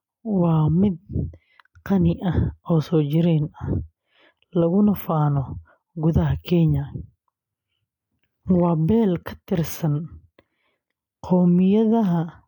waa mid qani ah oo soo jireen ah, laguna faano gudaha Kenya, waa beel ka tirsan qoomiyadaha